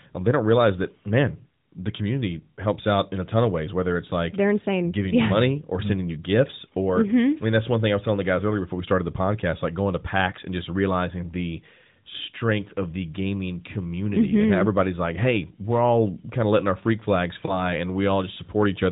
um, they don't realize that, man, the community helps out in a ton of ways, whether it's like they're insane giving yeah. you money or sending you gifts or mm-hmm. I mean that's one thing I was telling the guys earlier before we started the podcast, like going to PAX and just realizing the strength of the gaming community mm-hmm. and everybody's like, hey, we're all kind of letting our freak flags fly and we all just support each other